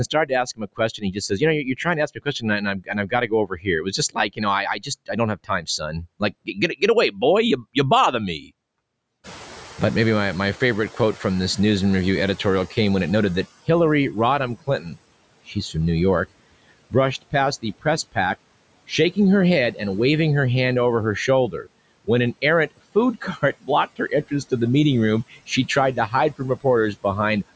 started to ask him a question. He just says, "You know, you're, you're trying to ask me a question, and, I'm, and I've got to go over here." It was just like, you know, I, I just I don't have time, son. Like, get get away, boy. You you bother me. But maybe my, my favorite quote from this News and Review editorial came when it noted that Hillary Rodham Clinton, she's from New York, brushed past the press pack, shaking her head and waving her hand over her shoulder. When an errant food cart blocked her entrance to the meeting room, she tried to hide from reporters behind